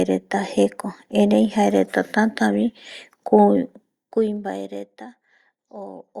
reta jeko erei jae reta tat bi kuibae reta